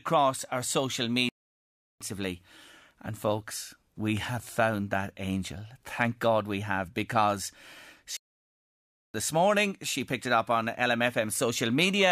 across our social media extensively. And folks, we have found that angel. Thank God we have because she's this morning. She picked it up on LMFM social media